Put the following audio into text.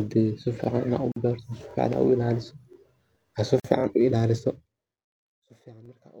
hadi si fiacn ina u berto oo si fican u ilaliso aad si fican aa u ilaliso, si fican marka aa